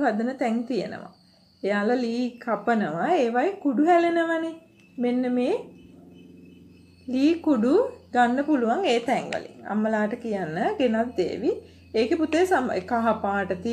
හදන තැන් තියෙනවා. එයාල ලී කපනවා ඒවයි කුඩු හැලෙනවනේ මෙන්න මේ ලී කුඩු ගන්න පුළුවන් ඒ තැන්වලින් අම්මලාට කියන්න ගෙනත් දේවි ඒක පුතේ සම කහ පාට